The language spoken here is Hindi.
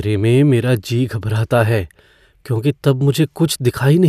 में मेरा जी घबराता है क्योंकि तब मुझे कुछ दिखाई नहीं